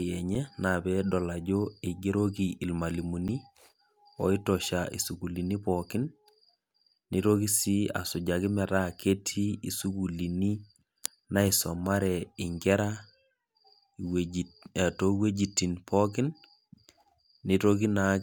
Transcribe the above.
enye naa pee edol ajo eigeroki mwalimuni oitosha sukuulini pookin neitoki sii asujaki meetaa ketii isukuuluni naisomare nkerra too wuejitin pookin neitoki naake